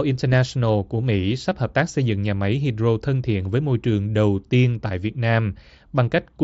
International của Mỹ sắp hợp tác xây dựng nhà máy hydro thân thiện với môi trường đầu tiên tại Việt Nam bằng cách